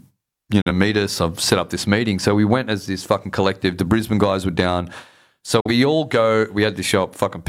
you meet us. I've set up this meeting. So we went as this fucking collective. The Brisbane guys were down. So we all go. We had to show up fucking